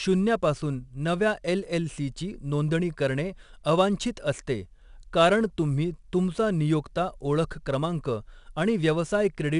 शून्यापासून नव्या एलएलसीची नोंदणी करणे अवांछित असते कारण तुम्ही तुमचा नियोक्ता ओळख क्रमांक आणि व्यवसाय क्रेडिट